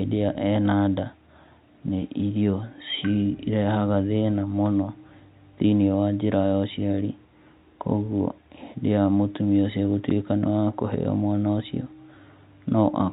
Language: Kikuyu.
hĩndĩ ĩrĩa e na nda nĩ irio irehaga thĩna mũno thĩ~inĩ wa njĩra ya ũciari. Kogwo hĩndĩ ĩrĩa mũtumia ũcio agũtuĩka nĩ wakũheo mwana ũcio no